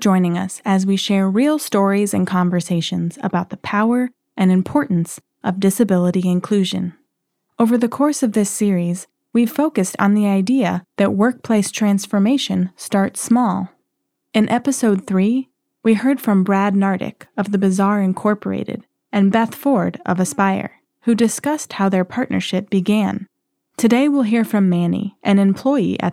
joining us as we share real stories and conversations about the power and importance of disability inclusion. Over the course of this series, we've focused on the idea that workplace transformation starts small. In episode 3, we heard from Brad Nardick of the Bazaar Incorporated and Beth Ford of Aspire who discussed how their partnership began. Today we'll hear from Manny, an employee at